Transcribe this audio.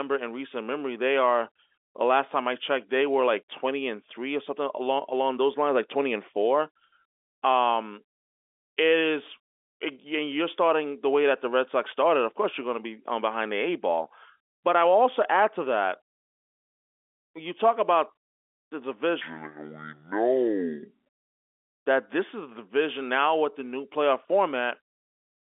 in recent memory, they are the last time I checked, they were like 20 and 3 or something along along those lines, like 20 and 4. Um it is it, you're starting the way that the Red Sox started. Of course, you're going to be on um, behind the A ball. But I will also add to that you talk about the division, and we know that this is the division now with the new playoff format.